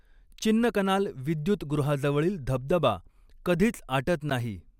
चिन्नकनाल विद्युतगृहाजवळील धबधबा कधीच आटत नाही.